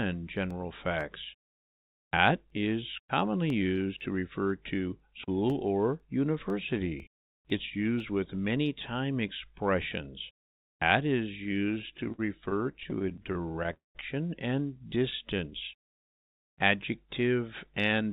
general facts. At is commonly used to refer to school or university. It's used with many time expressions. At is used to refer to a direction and distance. Adjective and